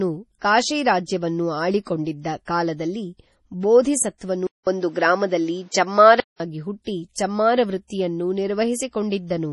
ಕಾಶೀರಾಜ್ಯವನ್ನು ಆಳಿಕೊಂಡಿದ್ದ ಕಾಲದಲ್ಲಿ ಬೋಧಿಸತ್ವನು ಒಂದು ಗ್ರಾಮದಲ್ಲಿ ಚಮ್ಮಾರನಾಗಿ ಹುಟ್ಟಿ ಚಮ್ಮಾರ ವೃತ್ತಿಯನ್ನು ನಿರ್ವಹಿಸಿಕೊಂಡಿದ್ದನು